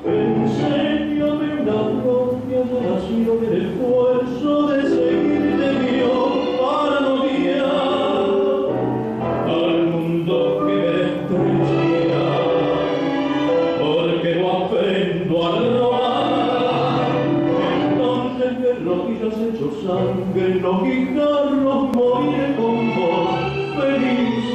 hecho sangre, los guijarros moriré con vos, feliz